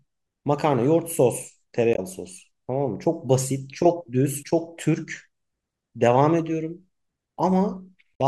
Makarna, yoğurt, sos, tereyağlı sos. Tamam mı? Çok basit, çok düz, çok Türk. Devam ediyorum. Ama